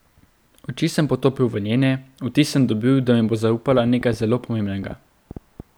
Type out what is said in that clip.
Oči sem potopil v njene, vtis sem dobil, da mi bo zaupala nekaj zelo pomembnega.